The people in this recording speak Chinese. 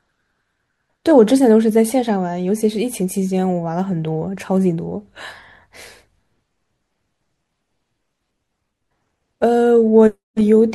对，我之前都是在线上玩，尤其是疫情期间，我玩了很多，超级多。呃，我有